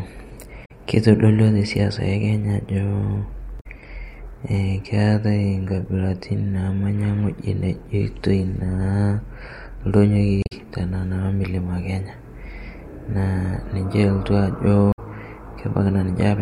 keitodolua te siasa ekenya ajoo keatai nkabilatin naamanya ng'hojii nejeitoi naa ldonyoo kerii taa naa mlima Kenya, naa ninshe elotuu ajoo kebakii naa ninshe apeny